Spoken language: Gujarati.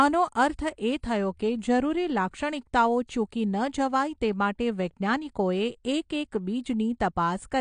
આનો અર્થ એ થયો કે જરૂરી લાક્ષણિકતાઓ ચૂકી ન જવાય તે માટે વૈજ્ઞાનિકોએ એક એક બીજની તપાસ